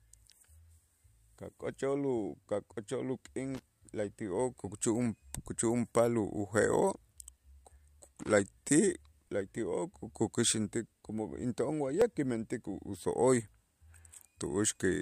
kak'ochol u kak'ochol uk'in la'ayti'oo' kuchu'un- kuchu'unpal uje'oo' la'ayti' la'ayti'oo' kukuxäntik como into'on wa'ye' kimentik uso'oy tu'ux ki-